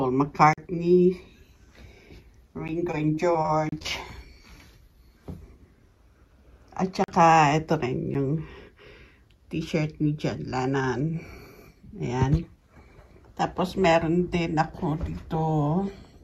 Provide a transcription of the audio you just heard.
Paul McCartney. Ringo and George. At saka, ito rin yung t-shirt ni John Lennon. Ayan. Tapos, meron din ako dito